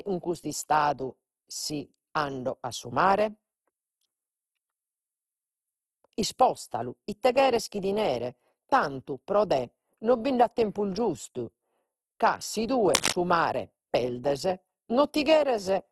in custu istadu si ando a su mare. Ispostalu, ite cheres chi ti nere, tantu pro te no bind'at tempus giustu, ca si tue su mare perdes, no ti